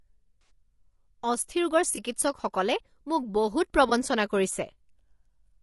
অস্থিৰোগৰ চিকিৎসকসকলে মোক বহুত প্ৰৱঞ্চনা কৰিছে